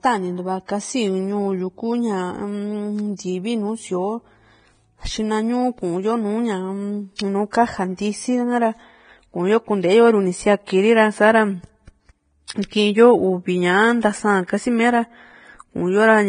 tanintuva kasi ñuu yu ñaa ku ntivi nùù síoo xina ñu kuyo nu kaja ntisi hara kunte yo aru ni siakiri ra sa´ra kii´n yo uvi ña a ntasa kasimee ra ku yoo ra